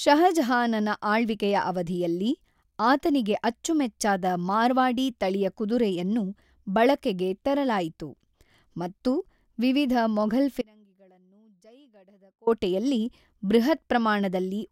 ಷಹಜಹಾನನ ಆಳ್ವಿಕೆಯ ಅವಧಿಯಲ್ಲಿ, ಆತನಿಗೆ ಅಚ್ಚುಮೆಚ್ಚಾದ ಮಾರ್ವಾಡಿ ತಳಿಯ ಕುದುರೆಯನ್ನು ಬಳಕೆಗೆ ತರಲಾಯಿತು, ಮತ್ತು ವಿವಿಧ ಮೊಘಲ್ ಕೋಟೆಯಲ್ಲಿ ಬೃಹತ್ ಪ್ರಮಾಣದಲ್ಲಿ